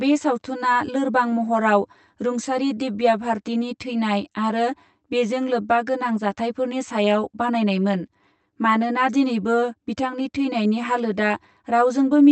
बे सावथुनआ लोरबां महराव रुंसारि दिव्या भारतीनि थैनाय आरो बेजों लोब्बागोनां जाथायफोरनि सायाव बानायनायमोन, मानोना दिनैबो बिथांनि थैनायनि हालोदआ रावजोंबो